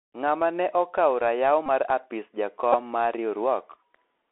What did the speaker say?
ng'ama ne okawo rayaw mar apis jakom mar riwruok ?